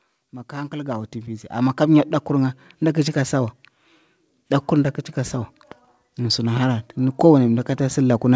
mi gika hankal nga wuti vir tsi amma mingi pik mdakkurir nga, mdakur nda kici ka sawa, as suna har anti ndi pila kowani mɗa kata sin laku